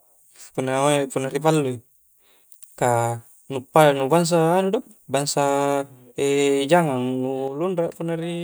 punna' maeng' punna ri' pallu'i kah nu'uppai' nu bangsa anu' do, bangsa e' jangang' nu' lunra' punna' ri'